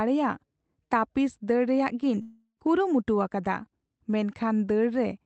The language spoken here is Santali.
ᱫᱟᱲᱮᱭᱟᱜ ᱛᱟᱹᱯᱤᱥ ᱫᱟᱹᱲ ᱨᱮᱭᱟᱜᱤᱧ ᱠᱩᱨᱩᱢᱩᱴᱩᱣᱟᱠᱟᱫᱟ ᱢᱮᱱᱠᱷᱟᱱ ᱫᱟᱹᱲ ᱨᱮ